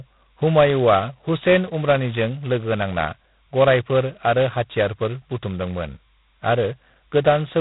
हुमायूंआ हुसैन उमरानीजों लोगो नांना गरायफोर आरो हाथियारफोर जथुमदोंमोन आरो गोदान